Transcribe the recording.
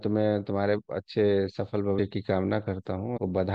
तुम्हें तुम्हारे अच्छे सफल भविष्य की कामना करता हूँ तुमको बधाई